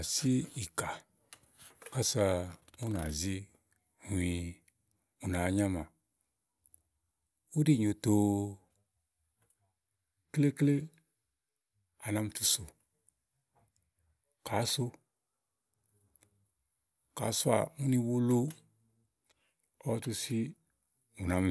si ìkà ùnà zì huĩ ùnà biànyàmá? Ùɖìnyo tòó. Klekle à nà mi tu sò. Ùni Kàɖi òó so ùni wulu ù nà mi